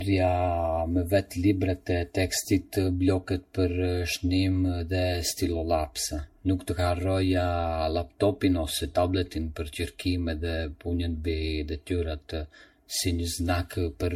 merrja me vete librat e tekstit, blloqet për shënime dhe stilolapsa. Nuk do të harroja laptopin ose tabletin për kërkime dhe punën mbi detyrat, dhe një snack për